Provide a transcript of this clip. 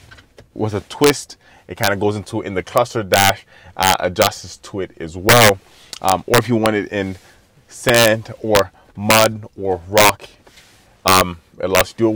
with a twist. It kind of goes into in the cluster dash, uh, adjusts to it as well. Um, or if you want it in sand or mud or rock, um, it allows you to do it.